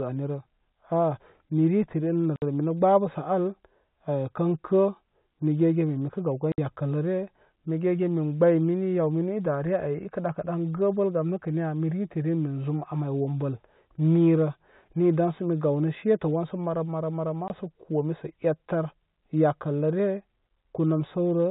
anirə. Aa mi ritə rin nə rəl minə gbəbəsə al e kən kə mi gegen min mikə gaw yakəlləre mi gegen min gbəy mini yaw minu idare ay ikə ɗakə ɗan gəbəl gam nəkəniya mi ritə rin min zum a máy wombəl mirə ni daŋsə mi gawnə shetə wansə marə marə marə marə ma sə kome sə ettər yakəlləre kunəm səwrə